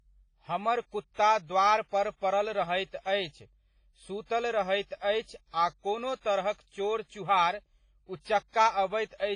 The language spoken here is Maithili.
हमर कुत्ता द्वारपर पड़ल रहैत अछि, सुतल रहैत अछि आ कोनो तरहक चोर चुहार, उचक्का अबैत